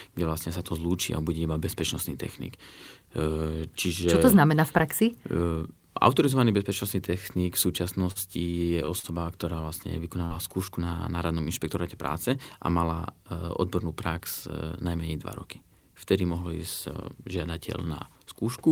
kde vlastne sa to zlúči a bude iba bezpečnostný technik. E, čiže, Čo to znamená v praxi? E, autorizovaný bezpečnostný technik v súčasnosti je osoba, ktorá vlastne vykonala skúšku na Národnom inšpektoráte práce a mala odbornú prax najmenej 2 roky. Vtedy mohol ísť žiadateľ na skúšku.